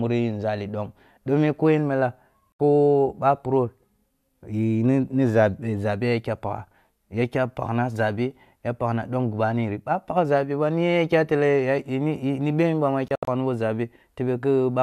muri nzali ɗom, ɗom ye koyen mela, koh ɓah puroh eee ni ni zaɓe zabe ya kyah pagha, ya kyah paghna zabe, ya paghna dom ghi ɓani ri, ɓah pagh zabe ba ni yen ya kyas tele be yen ya kyah paghni bo zabe tebe ki